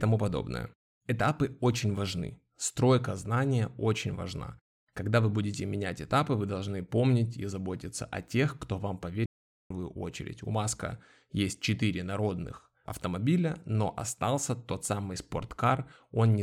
тому подобное. Этапы очень важны. Стройка знания очень важна. Когда вы будете менять этапы, вы должны помнить и заботиться о тех, кто вам поверил первую очередь. У Маска есть четыре народных автомобиля, но остался тот самый спорткар, он не